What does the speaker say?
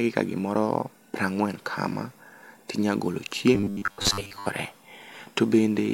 dakika piero ang'wen kama ,tinya golo chiembi ose ikore ,ro bende